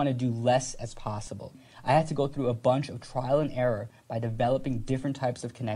to do less as possible. I had to go through a bunch of trial and error by developing different types of